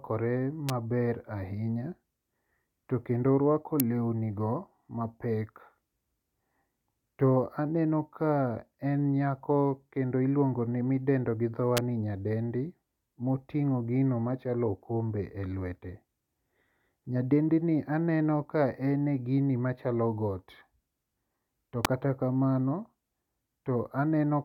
maber ahinya to kendo orwako lewnigo mapek to aneno ka en nyako kendo midendo gi dhowa ni nyadendi motingo gino machalo okombe e lwete. Nyadendini aneno ka en e gini machalo got to kata kamano, to aneno